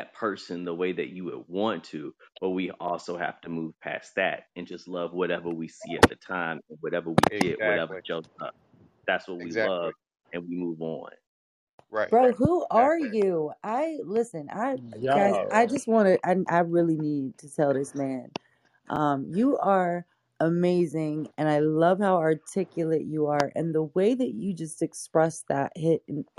that person the way that you would want to. But we also have to move past that and just love whatever we see at the time, whatever we exactly. get, whatever shows up. That's what we exactly. love, and we move on right bro right. who are exactly. you i listen i guys i just want to I, I really need to tell this man um you are amazing and i love how articulate you are and the way that you just express that hit in